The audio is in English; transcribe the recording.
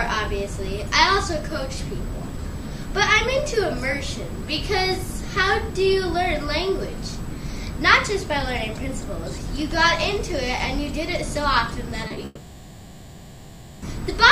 obviously. I also coach people. But I'm into immersion because how do you learn language? Not just by learning principles. You got into it and you did it so often that it The